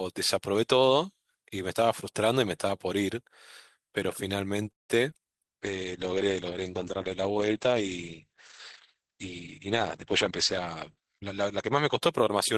desaprobé todo y me estaba frustrando y me estaba por ir, pero finalmente eh, logré, logré encontrarle la vuelta y, y nada, después ya empecé a... La, la- la que más me costó, programación